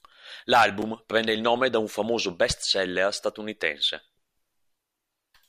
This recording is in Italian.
L'album prende il nome da un famoso best seller statunitense.